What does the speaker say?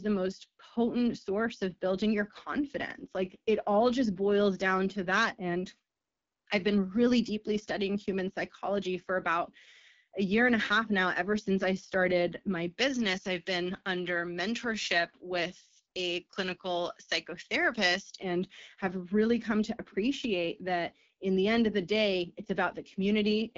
the most potent source of building your confidence. Like it all just boils down to that. And I've been really deeply studying human psychology for about a year and a half now. Ever since I started my business, I've been under mentorship with a clinical psychotherapist and have really come to appreciate that in the end of the day, it's about the community,